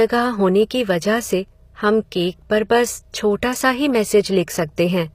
जगह होने की वजह से, हम केक पर बस छोटा सा ही मैसेज लिख सकते हैं।